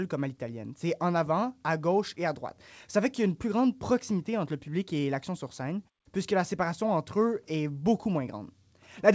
comme à l'italienne. C'est en avant, à gauche et à droite. Ça fait qu'il y a une plus grande proximité entre le public et l'action sur scène, puisque la séparation entre eux est beaucoup moins grande. La